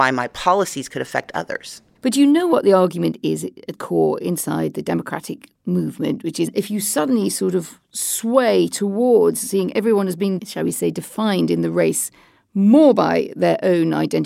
why my policies could affect others. But you know what the argument is at core inside the democratic movement, which is if you suddenly sort of sway towards seeing everyone as being, shall we say, defined in the race more by their own identity